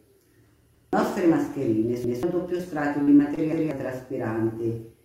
Le nostre mascherine sono a doppio strato di materiale traspirante,